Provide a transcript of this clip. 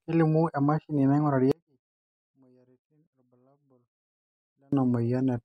kelimu emashini naingurarieki lena moyian e